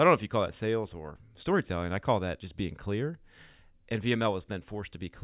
I don't know if you call that sales or storytelling. I call that just being clear. And VML has been forced to be